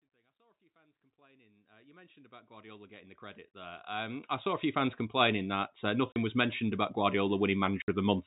thing, I saw a few fans complaining. Uh, you mentioned about Guardiola getting the credit there. Um, I saw a few fans complaining that uh, nothing was mentioned about Guardiola winning Manager of the Month